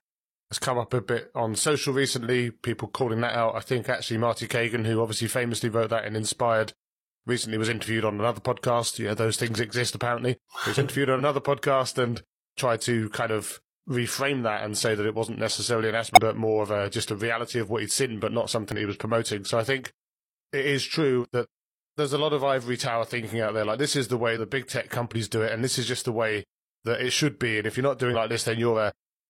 has come up a bit on social recently, people calling that out. I think actually Marty Cagan, who obviously famously wrote that and inspired, recently was interviewed on another podcast. Yeah, those things exist apparently. He was interviewed on another podcast and tried to kind of reframe that and say that it wasn't necessarily an but more of a just a reality of what he'd seen, but not something that he was promoting. So I think it is true that there's a lot of ivory tower thinking out there. Like, this is the way the big tech companies do it, and this is just the way that it should be. And if you're not doing like this, then you're a